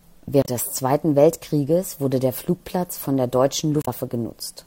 Während des Zweiten Weltkrieges wurde der Flugplatz von der deutschen Luftwaffe genutzt.